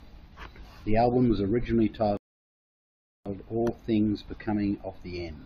The album was originally titled All Things Becoming of the End.